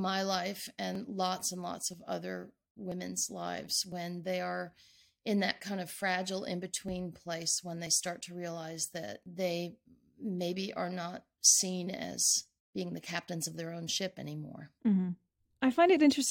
my life and lots and lots of other women's lives when they are in that kind of fragile in between place when they start to realize that they maybe are not seen as being the captains of their own ship anymore. Mm-hmm. I find it interesting,